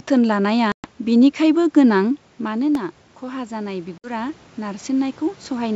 जोथोन लानाया बिनिखायबो गोनां, मानोना खहा जानाय बिगुरआ नारसिननायखौ सहायनो